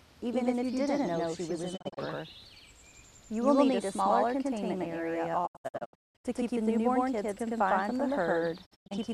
even if you didn't know she was in labor. You will need a smaller containment area also to keep the newborn kids confined from the herd and keep the